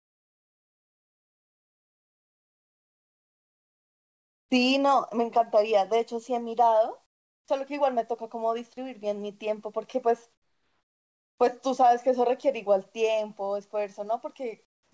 Sí, no, me encantaría. De hecho, sí he mirado, solo que igual me toca como distribuir bien mi tiempo, porque pues, pues tú sabes que eso requiere igual tiempo, esfuerzo, ¿no? Porque